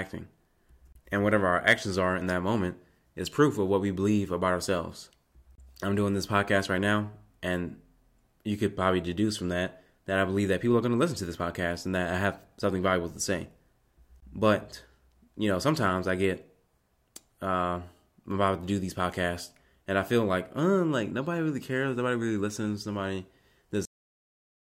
acting. And whatever our actions are in that moment is proof of what we believe about ourselves. I'm doing this podcast right now, and you could probably deduce from that that I believe that people are going to listen to this podcast and that I have something valuable to say. But, you know, sometimes I get, uh, I'm about to do these podcasts and I feel like, oh, uh, like nobody really cares, nobody really listens, nobody This